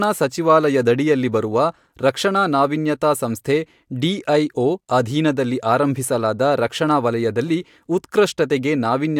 ಸಚಿವಾಲಯದಡಿಯಲ್ಲಿ ಬರುವ ರಕ್ಷಣಾ ನಾವೀನ್ಯತಾ ಸಂಸ್ಥೆ ಡಿಐಒ ಅಧೀನದಲ್ಲಿ ಆರಂಭಿಸಲಾದ ರಕ್ಷಣಾ ವಲಯದಲ್ಲಿ ಉತ್ಕೃಷ್ಟತೆಗೆ ನಾವೀನ್ಯತೆ